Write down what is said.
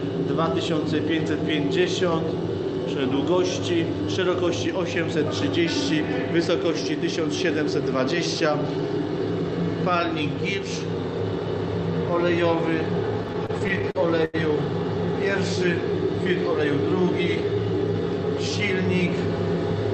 2550 długości, szerokości 830, wysokości 1720, palnik gips olejowy, filtr oleju pierwszy, filtr oleju drugi, silnik